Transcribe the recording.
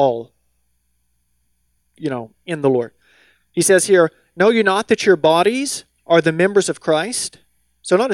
all you know, in the Lord. He says here, know you not that your bodies are the members of Christ? So notice